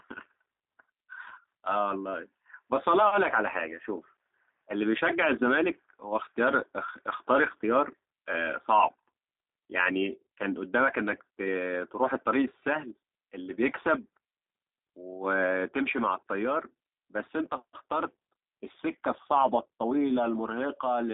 اه والله بس والله اقول لك على حاجه شوف اللي بيشجع الزمالك هو اختيار اخ- اختار اختيار آه صعب يعني كان قدامك انك ت- تروح الطريق السهل اللي بيكسب وتمشي مع التيار بس انت اخترت السكه الصعبه الطويله المرهقه اللي